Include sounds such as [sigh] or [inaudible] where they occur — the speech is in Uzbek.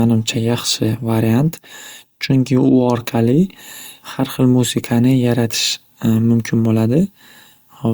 manimcha yaxshi variant chunki u orqali xarxil musiqani yaratish [hesitation] mumkin bo'ladi